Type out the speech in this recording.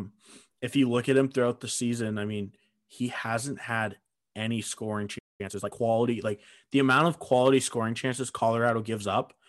if you look at him throughout the season, I mean, he hasn't had any scoring chances, like quality, like the amount of quality scoring chances Colorado gives up